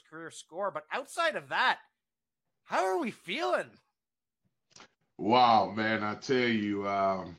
career score, but outside of that, how are we feeling? Wow, man, I tell you, um,